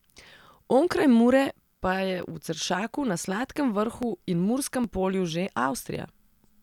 Onkraj Mure pa je v Ceršaku, na Sladkem Vrhu in Murskem polju že Avstrija.